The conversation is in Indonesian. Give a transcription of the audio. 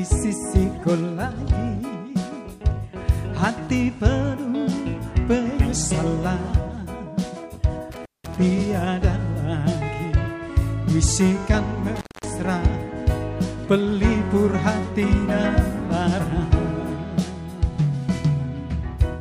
sisiku lagi Hati penuh penyesalan tiada lagi bisikan mesra pelipur hati dan